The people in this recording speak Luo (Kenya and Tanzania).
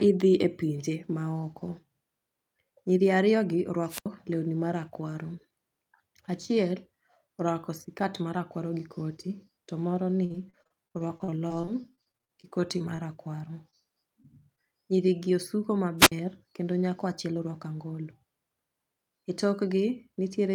idhi e pinje ma oko. Nyiri ariyo gi orwako lewni marakwaro , achiel orwako sikat marakwaro gi koti to moro ni orwako long gi koti marakwaro. Nyiri gi osuko maber kendo nyako achiel orwako angolo. E tokgi nitiere